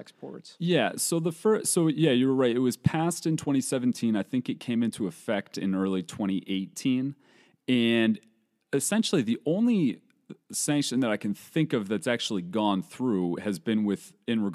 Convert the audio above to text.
exports? Yeah. So the first, so yeah, you were right. It was passed in 2017. I think it came into effect in early 2018, and essentially the only sanction that I can think of that's actually gone through has been with in